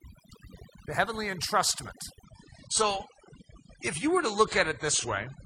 The heavenly entrustment. So if you were to look at it this way,